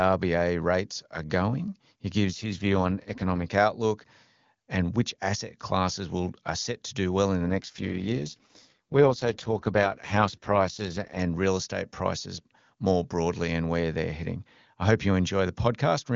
RBA rates are going. He gives his view on economic outlook and which asset classes will are set to do well in the next few years. We also talk about house prices and real estate prices more broadly and where they're heading. I hope you enjoy the podcast.